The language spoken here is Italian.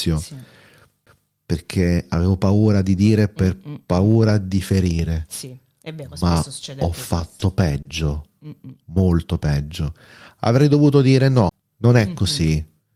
sì. perché avevo paura di dire mm, per mm paura di ferire. Sì, è vero, ma ho fatto peggio, mm molto peggio. Avrei dovuto dire no, non è mm così.